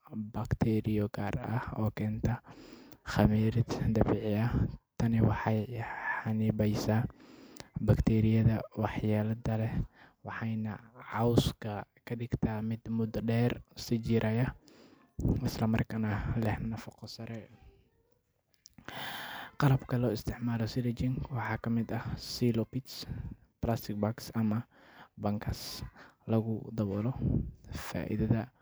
bakteeriyo gaar ah oo keenta khamiirid dabiici ah. Tani waxay xannibaysaa bakteeriyada waxyeellada leh waxayna cawska ka dhigtaa mid muddo dheer sii jiraya isla markaana leh nafaqo sare. Qalabka loo isticmaalo silaging waxaa kamid ah silo pits, plastic bags, ama bunkers lagu daboolo. Faa'iidada